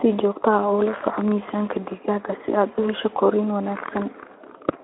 Si joogto ah ula soco miisaanka digaaga si aad u hesho korriin wanaagsan.